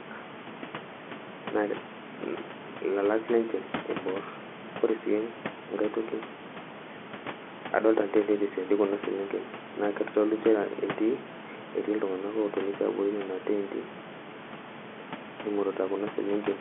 lalak lenye, ore si enkae toki adolita te siadi kuna selenken etii ltungana ootoni te abori kuna teenti eing'orita kuna selenken